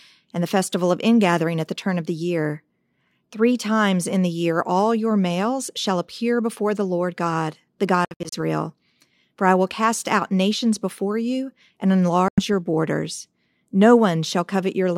and the festival of ingathering at the turn of the year. Three times in the year all your males shall appear before the Lord God, the God of Israel. For I will cast out nations before you and enlarge your borders. No one shall covet your